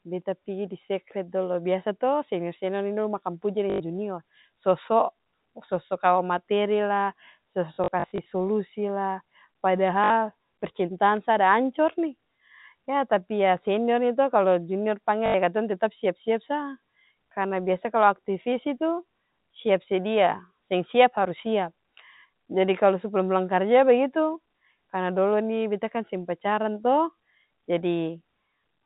Beta pigi di sekret dolo, biasa to senior- senior ini dong makang puji deng junior, sok-sok, sok-sok kawal materi lah sok-sok kasi solusi lah, padahal percintaan sa ada ancor nih yah tapi yah senior nih to kalu junior panggel katong tetap siap-siap sah, karna biasa kalu aktivis itu siap sedia seng siap harus siap, jadi kalu su pulang-pulang karja bagitu karna dolo nih beta kan seng pacaran to jadi